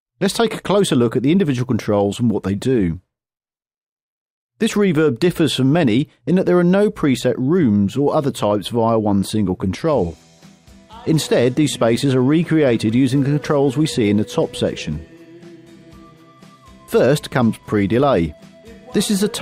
Let's take a closer look at the individual controls and what they do. This reverb differs from many in that there are no preset rooms or other types via one single control. Instead, these spaces are recreated using the controls we see in the top section. First comes pre-delay. This is the